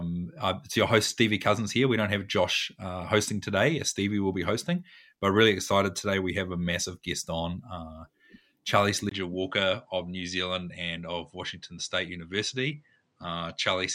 it's your host, Stevie Cozens, here. We don't have Josh uh, hosting today, Stevie will be hosting, but really excited today. We have a massive guest on uh, Charlisse Leger-Walker of New Zealand and of Washington State University. Uh, Charlie,